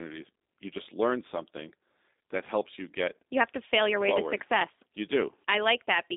You just learn something that helps you get. You have to fail your way to success. You do. I like that